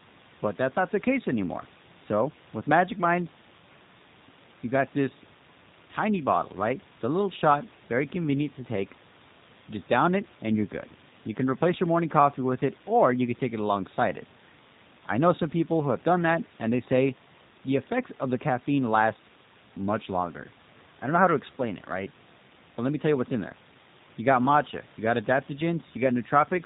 But that's not the case anymore. So, with Magic Mind, you got this tiny bottle, right? It's a little shot, very convenient to take. You just down it and you're good. You can replace your morning coffee with it, or you could take it alongside it. I know some people who have done that, and they say the effects of the caffeine last much longer. I don't know how to explain it, right? But let me tell you what's in there. You got matcha, you got adaptogens, you got nootropics,